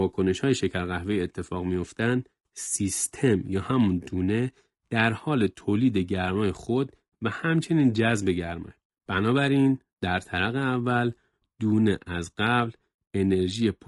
واکنش های شکر قهوه اتفاق میفتن سیستم یا همون دونه در حال تولید گرمای خود و همچنین جذب گرمه بنابراین در طرق اول دونه از قبل انرژی